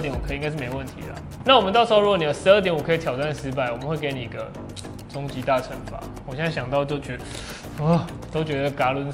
点五，应该是没问题的。那我们到时候如果你有十二点五，K 挑战失败，我们会给你一个终极大惩罚。我现在想到就觉得，啊，都觉得嘎伦